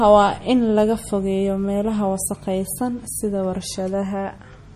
waa in laga fogeeyo meelaha wasakhaysan sida warshadaha.